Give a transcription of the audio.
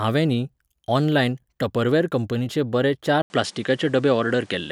हांवें न्ही, online, Tupperware कंपनीचे बरे चार प्लास्टीकाचे डबे ऑर्डर केल्ले.